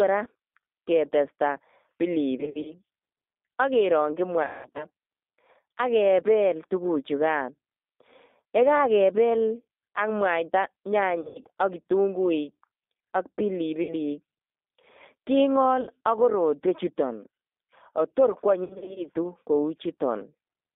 kora ketesta pilipilik ak kerongyi mwaita ak kepel tuguchugan. Yekakepel ak mwaita nyanyek ak kitunguik ak pilipilik kingolak korotwechuton kotor kwanyikitun kou chuton.